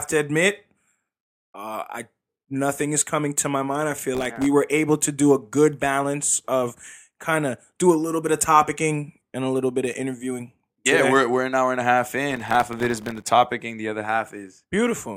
to admit, uh, I nothing is coming to my mind. I feel like yeah. we were able to do a good balance of kind of do a little bit of topicking and a little bit of interviewing. Yeah, today. we're we're an hour and a half in. Half of it has been the topicking. The other half is beautiful.